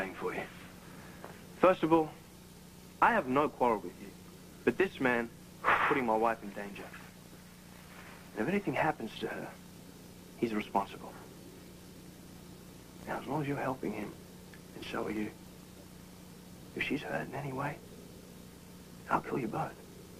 for you. First of all, I have no quarrel with you. But this man is putting my wife in danger. And if anything happens to her, he's responsible. Now, as long as you're helping him, and so are you, if she's hurt in any way, I'll kill you both.